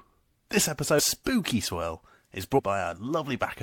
This episode Spooky Swirl is brought by our lovely backers